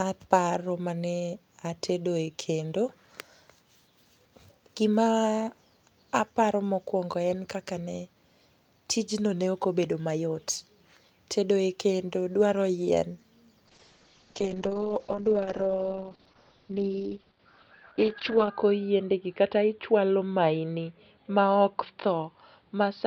aparo mane atedo e kendo, gima aparo mokuongo en kaka ne tijno neokobedo mayot. Tedo e kendo dwaro yien kendo odwaro ni ichuako yiendegi kata ichualo maini ma oktho ma